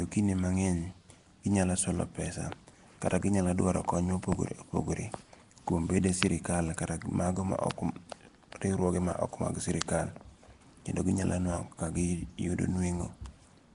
kinde mange'ny inyalo solo pesa kata ginyalo dwaro kony ma opogore opogore kuom bede sirikal kata mago ma ok riwruoge ma ok ma sirikal kendo ginyalo nwango' kaka giyudo nwengo'